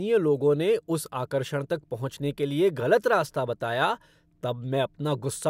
लोगों ने उस आकर्षण तक पहुंचने के लिए गलत रास्ता बताया तब मैं अपना गुस्सा